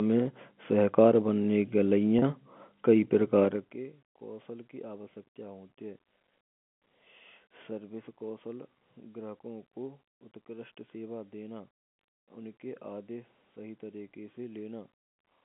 mein sahakaar banane ke lie. Kae prakaar ke kaushal kee avasyakta hotee hai. Service kaushal grahakon ko utkrsht seva dena. Unake aadesh sahee tareeke se lena